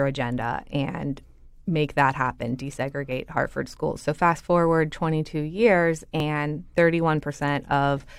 agenda and make that happen desegregate hartford schools so fast forward 22 years and 31% of